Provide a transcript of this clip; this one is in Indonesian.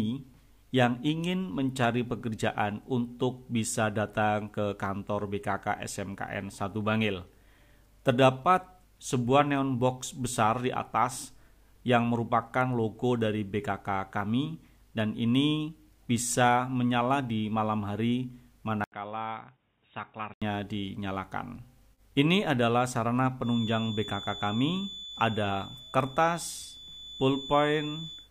yang ingin mencari pekerjaan untuk bisa datang ke kantor BKK SMKN 1 Bangil. Terdapat sebuah neon box besar di atas yang merupakan logo dari BKK kami dan ini bisa menyala di malam hari manakala saklarnya dinyalakan. Ini adalah sarana penunjang BKK kami, ada kertas, pulpen,